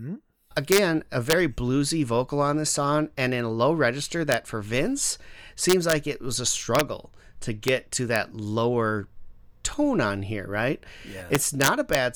again, a very bluesy vocal on this song and in a low register that for Vince seems like it was a struggle to get to that lower tone on here, right? Yeah. It's not a bad